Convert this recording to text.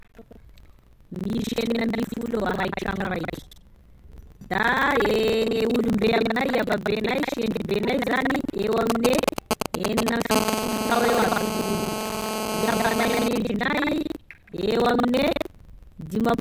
Misy enina ambifolo ahay tragno raiky, da e gne olom-be aminay, i ababenay sy endribenay zany eo amine enina amy fitopolo tao eo aby izy roy, i abanay amy endrinay eo amine dimampolo